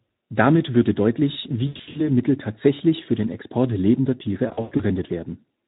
Damit würde deutlich, wie viele Mittel tatsächlich für den Export lebender Tiere aufgewendet werden.